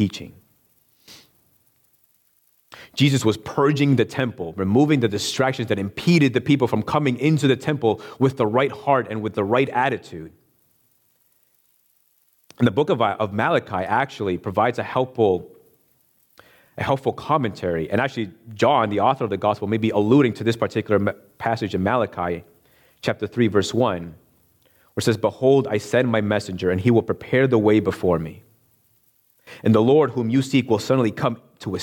teaching. Jesus was purging the temple, removing the distractions that impeded the people from coming into the temple with the right heart and with the right attitude. And the book of, uh, of Malachi actually provides a helpful, a helpful commentary. And actually, John, the author of the gospel, may be alluding to this particular passage in Malachi, chapter 3, verse 1, where it says, Behold, I send my messenger, and he will prepare the way before me. And the Lord whom you seek will suddenly come to his